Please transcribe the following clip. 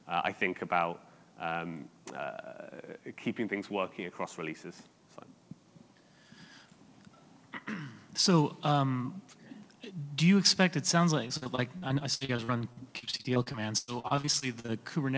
uh, I think, about um, uh, keeping things working across releases. So, so um, do you expect, it sounds like, so like I, saw you guys run kubectl commands, so obviously the Kubernetes